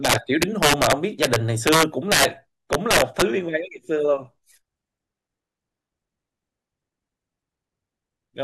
là kiểu đính hôn mà ông biết gia đình ngày xưa cũng là cũng là một thứ liên quan đến ngày xưa đúng